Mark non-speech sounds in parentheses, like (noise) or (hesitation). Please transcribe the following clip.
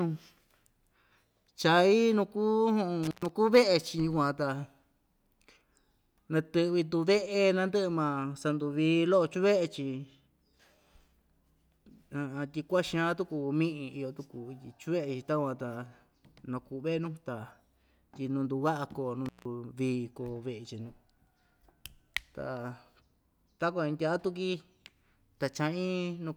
chai nuu kuu (hesitation) kuu ve'e‑chi yukuan ta natɨ'vɨ tuve'e nandɨ'ɨ maa sanduvii lo'o chuve'e‑chi (hesitation) tyi kuaxan tuku mi'in iyo tuku ityi chuve'e‑chi takuan ta naku've nuu ta tyi nuu nduva'a koo nuu nduvii koo ve'e‑chi nuu ta takuan ndyaa tuki ta cha'in nuu